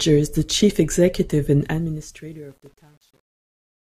is the chief executive and administrator of the Township.